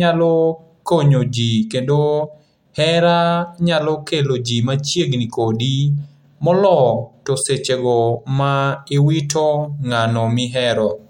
nyalo konyo ji kendo hera nyalo kelo ji machiegni kodi molo to sechego ma iwito ng'ano mihero.